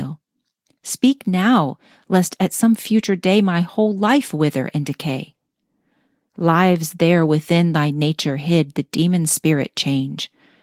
Speak now, lest at some future day my whole life wither and decay. Lives there within thy nature hid the demon spirit change,